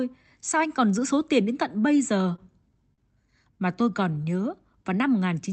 sao anh còn giữ số tiền đến tận bây giờ? Mà tôi còn nhớ, vào năm